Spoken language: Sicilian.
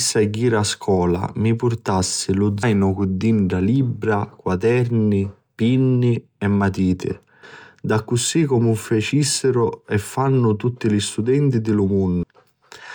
a la scola mi purtassi lu zainu cu dintra libbra, quaterni, pinni e matiti, d'accussi comu facissiru e fannu tutti li studenti di lu munnu.